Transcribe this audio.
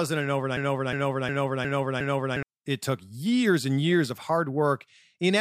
wasn't an overnight It took years and years of hard work in